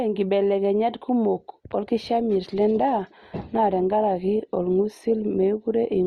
nkibelekenyat kumok olkishamiet lendaa naa tenkaraki olng'usil meekure